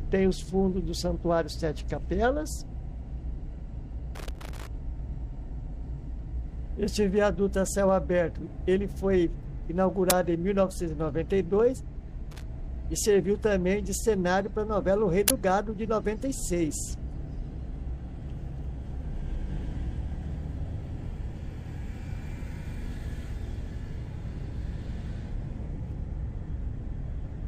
tem os fundos do Santuário Sete Capelas. Este viaduto a céu aberto, ele foi inaugurada em 1992 e serviu também de cenário para a novela O Rei do Gado, de 96.